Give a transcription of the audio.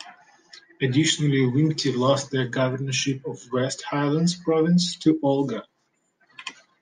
Additionally, Wingti lost the governorship of West Highlands Province to Olga.